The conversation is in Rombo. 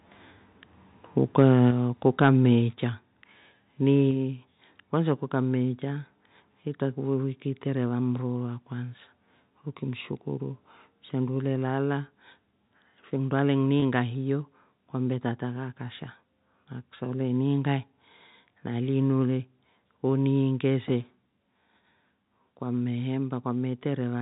ukaa kukameecha nii kwanza kukaameecha itakiwe ukitereva mruva kwansa ukimshukuru shandu ule lala. shandu finndo alekuniinga hiyo ukambia tata kaa kasha naksa uleniinga nalinu le uniinge se kwamme hemba kwamme tereva